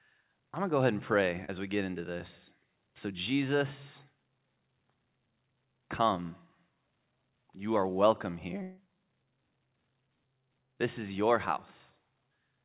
I'm going to go ahead and pray as we get into this. So, Jesus, come. You are welcome here. This is your house.